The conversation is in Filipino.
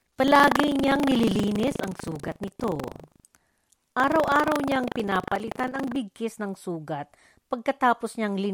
Palagi niyang nililinis ang sugat nito. Araw-araw niyang pinapalitan ang bigkis ng sugat pagkatapos niyang